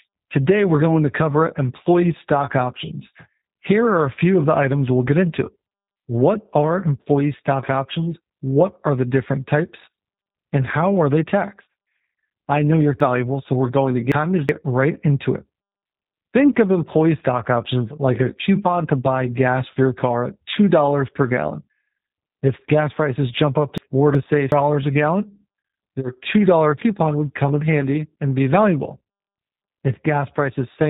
Today, we're going to cover employee stock options. Here are a few of the items we'll get into. What are employee stock options? What are the different types? And how are they taxed? I know your time is valuable, so we're going to get right into it. Think of employee stock options like a coupon to buy gas for your car at $2 per gallon. If gas prices jump up to, say, $4 a gallon, your $2 coupon would come in handy and be valuable. If gas prices sank